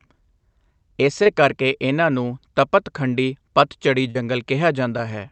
ਇਸੇ ਕਰਕੇ ਇਨ੍ਹਾਂ ਨੂੰ ਤਪਤ ਖੰਡੀ ਪਤਝੜੀ ਜੰਗਲ ਕਿਹਾ ਜਾਂਦਾ ਹੈ।